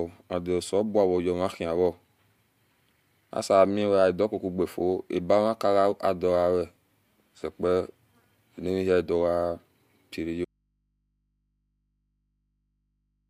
and osebua vomahiri asemeadococigako abamakau adiawe zipa amehia dopreurera